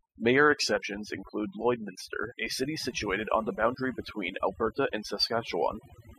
Major exceptions include Lloydminster, a city situated on the boundary between Alberta and Saskatchewan.